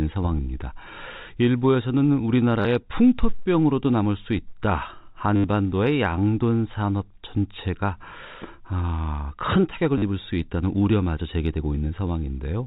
상황입니다. 일부에서는 우리나라의 풍토병으로도 남을 수 있다. 한반도의 양돈 산업 전체가 아, 큰 타격을 입을 수 있다는 우려마저 제기되고 있는 상황인데요.